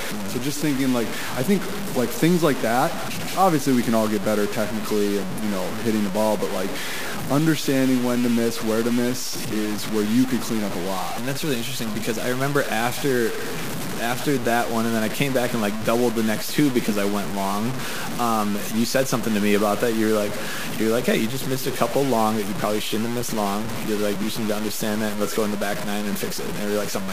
Yeah. So just thinking like I think like things like that. Obviously, we can all get better technically and you know hitting the ball, but like understanding when to miss, where to miss yeah. is where you could clean up a lot. And that's really interesting because I remember after after that one, and then I came back and like doubled the next two because I went long. Um, you said something to me about that. You were like, you're like, hey, you just missed a couple long that you probably shouldn't have missed long. You're like, you just need to understand that, and let's go in the back nine and fix it. And you're like something like